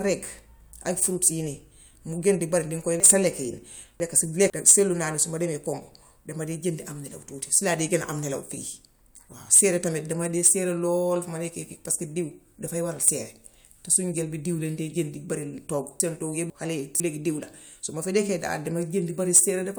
regg ak fruit yii nii mu gën di bari liŋ koy lekk sa lekk yi, te seetlu naa su ma demee kombo dama dee gen di am nelaw tuuti. Ci laa de gën di am nelaw fii waaw seere tamit dam dee seere lool bu ma nekkee ci paska diw dafay wane seere, te suñ njel bi diwliñ bi day jël di bari toggu. Xale yi seen toggu yépp léegi diw la. Su ma fi nekee daal damay gen di bari seere. Defaay